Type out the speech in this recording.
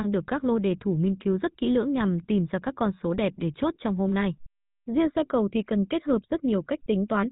được các lô đề thủ nghiên cứu rất kỹ lưỡng nhằm tìm ra các con số đẹp để chốt trong hôm nay. Riêng xây cầu thì cần kết hợp rất nhiều cách tính toán,